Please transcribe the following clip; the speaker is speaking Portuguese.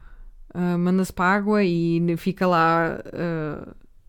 Uh, manda-se para a água e fica lá, uh,